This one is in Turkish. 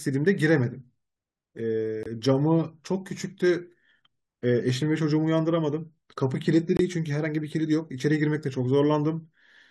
istediğimde giremedim. E, camı çok küçüktü. E, eşim ve çocuğumu uyandıramadım. Kapı kilitli değil çünkü herhangi bir kilidi yok. İçeri girmekte çok zorlandım.